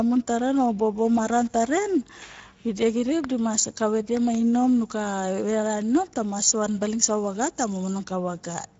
lamun taren noxo bobo maran taren ide xirip mas kave de ma inom nu ka vera inom nu mas ka van baling soxa vaga ta minong ka vaga.